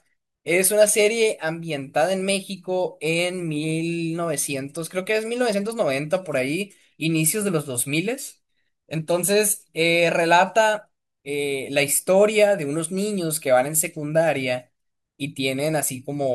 Es una serie ambientada en México en 1900, creo que es 1990 por ahí, inicios de los 2000. Entonces, eh, relata eh, la historia de unos niños que van en secundaria y tienen así como